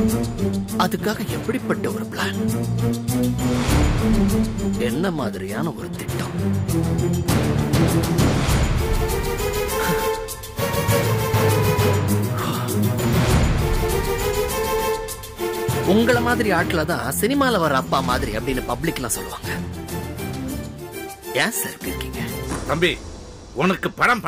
அதுக்காக எப்படிப்பட்ட ஒரு பிளான் என்ன மாதிரியான ஒரு திட்டம் உங்களை மாதிரி ஆட்களை தான் சினிமாவில் வர அப்பா மாதிரி அப்படின்னு பப்ளிக்லாம் சொல்லுவாங்க ஏன் சார் இருக்கீங்க தம்பி உனக்கு படம்